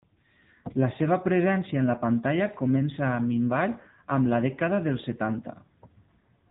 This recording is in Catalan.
La seva presència en la pantalla comença a minvar amb la dècada dels setanta.